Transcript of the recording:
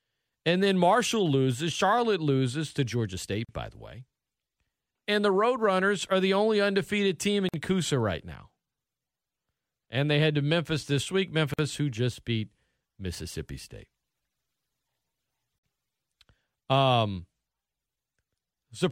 And then Marshall loses. Charlotte loses to Georgia State, by the way. And the Roadrunners are the only undefeated team in Coosa right now. And they head to Memphis this week. Memphis, who just beat Mississippi State. Um,